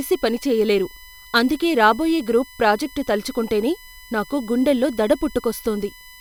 కలిసి పని చెయ్యలేరు, అందుకే రాబోయే గ్రూప్ ప్రాజెక్ట్ తలుచుకుంటేనే నాకు గుండెల్లో దడ పుట్టుకొస్తుంది.